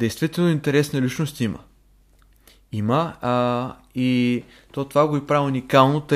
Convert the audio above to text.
действително интересна личност има. Има а, и то това го и прави уникално, тъй